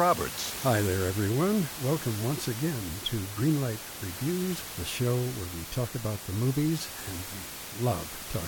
Roberts. Hi there, everyone. Welcome once again to Greenlight Reviews, the show where we talk about the movies and we love talking